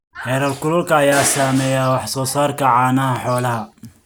Heerkulka ayaa saameeya wax soo saarka caanaha xoolaha.